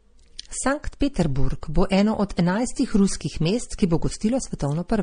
Sankt Peterburg bo eno od enajstih ruskih mest, ki bo gostilo svetovno